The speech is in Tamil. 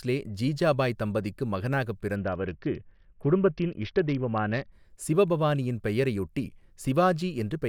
ஜீஜாபாய் தம்பதிக்கு மகனாகப் பிறந்த அவருக்கு குடும்பத்தின் இஷ்ட தெய்வமான சிவபவானியின் பெயரையொட்டி சிவாஜி என்று